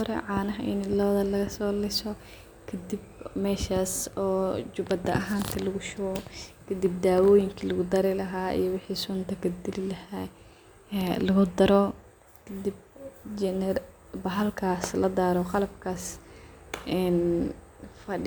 hore canaha inaa loowdo lakaso liiso kadib meshaas oo jubuta ahanta lugushuwo kadib dawooyinka lakudari laha iyo wixi sunta lakudiliha lakudaro kadib bahalkas qalbakas laadaro een fadiga